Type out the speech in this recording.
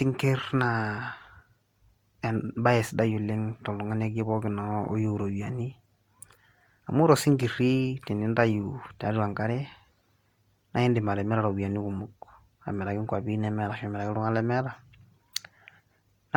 sinkirr naa embaye sidai oleng' toltung'ani akeiye pooki naa oyou iropiani. Amu ore osinkirri tenintayu tiatua enkare naindim atimira ropiani kumok , amiraki nkuapi ashu nimiraki iltung'ana lemeeta.